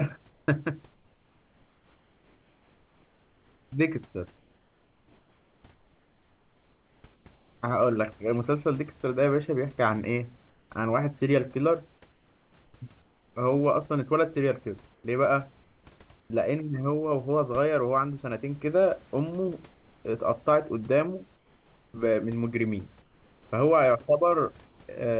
ديكستر هقول لك مسلسل ديكستر ده يا باشا بيحكي عن ايه عن واحد سيريال كيلر هو اصلا اتولد سيريال كيلر ليه بقى لان هو وهو صغير وهو عنده سنتين كده امه اتقطعت قدامه ب- من مجرمين فهو يعتبر آه،